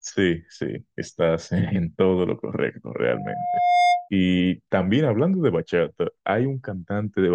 Sí, sí, estás en todo lo correcto realmente. Y también hablando de bachata, hay un cantante de